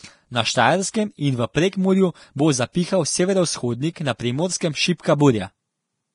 Na Štajerskem in v Prekmurju bo zapihal severovzhodnik, na Primorskem šibka burja.